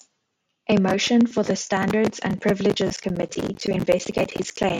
A motion for the Standards and Privileges Committee to investigate his claims